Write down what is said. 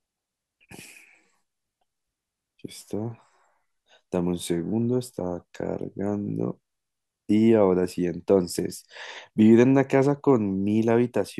aquí está, dame un segundo, está cargando. Y ahora sí, entonces, vivir en una casa con mil